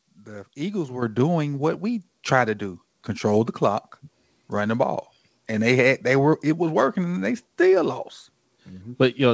the Eagles were doing what we try to do: control the clock, run the ball, and they had they were it was working, and they still lost. Mm-hmm. But you know,